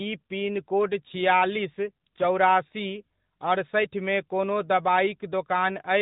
की pincode छिआलिस चौरासी अड़सठिमे कोनो दबाइक दोकान